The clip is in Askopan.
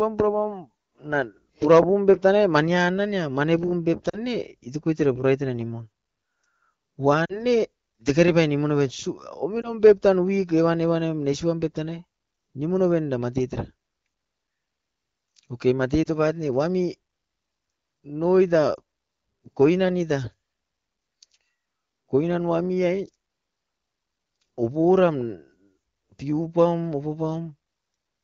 pam, pura pam nan purapum pep tanai manian nan nia manepum pep tan e itokoit era purait era nimuan. Wan ne dekee pai nimuan noven sisiu ominom pep tan wik e wan ne wan nem nesuam pep tanai, nimun noven data matit era. Oke matit ubat ne wami noit ta koinan nuita, koinan wami ai opouram deupaum, mopa paum